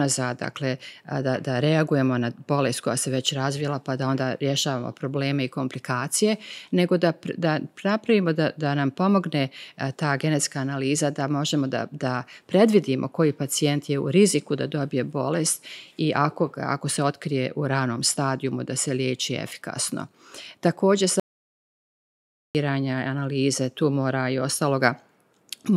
unazad, dakle da, da reagujemo na bolest koja se već razvila pa da onda rješavamo probleme i komplikacije, nego da, da napravimo da, da nam pomogne ta genetska analiza da možemo da, da predvidimo koji pacijent je u riziku da dobije bolest i ako, ako se otkrije u ranom stadijumu da se liječi efikasno. Također sada sekvenciranja, analize tumora i ostaloga